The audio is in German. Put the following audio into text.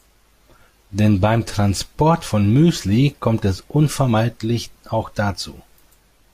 Denn beim Transport von Müsli kommt es unvermeidlich auch dazu.